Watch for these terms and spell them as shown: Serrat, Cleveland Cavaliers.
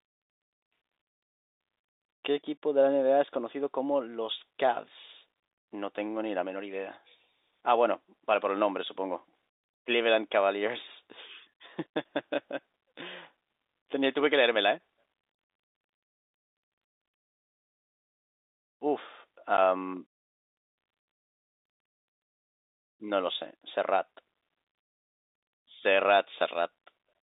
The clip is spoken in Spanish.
¿Qué equipo de la NBA es conocido como los Cavs? No tengo ni la menor idea. Ah, bueno, vale, por el nombre, supongo. Cleveland Cavaliers. Tenía, tuve que leérmela, ¿eh? Uf, am, no lo sé. Serrat. Serrat, Serrat.